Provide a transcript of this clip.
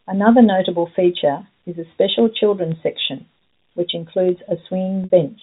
Another notable feature is a special children's section, which includes a swinging bench.